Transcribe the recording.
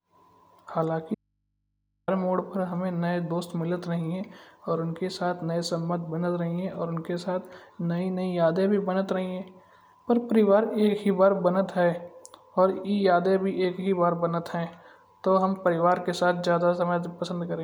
हालाँकि हर मोड़ पर हमें नए दोस्त मिलत रहन हैं। और उनके साथ संबंध, नई-नई यादें भी बनत रहई हैं। पर परिवार एक ही बार बनत है। और ऐ यादें भी एक ही ही बार बनत है। तो हम परिवार के साथ ज्यादा समय तक पसंद